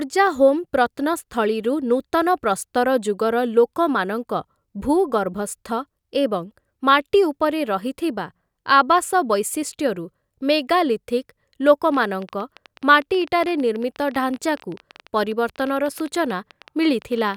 ବୁର୍ଜାହୋମ୍ ପ୍ରତ୍ନସ୍ଥଳୀରୁ ନୂତନ ପ୍ରସ୍ତର ଯୁଗର ଲୋକମାନଙ୍କ ଭୂଗର୍ଭସ୍ଥ ଏବଂ ମାଟିଉପରେ ରହିଥିବା ଆବାସ ବୈଶିଷ୍ଟ୍ୟରୁ ମେଗାଲିଥିକ ଲୋକମାନଙ୍କ ମାଟିଇଟାରେ ନିର୍ମିତ ଢାଞ୍ଚାକୁ ପରିବର୍ତ୍ତନର ସୂଚନା ମିଳିଥିଲା ।